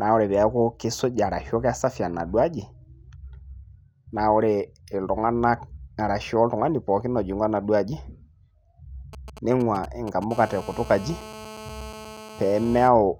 naa ore peaku kisuja arashu kisafi enaduoo aji naa ore iltunganak arashu oltungani pooin ojingu enaduoo aji ,ningwaa nkamuka tekutuk aji pemeyau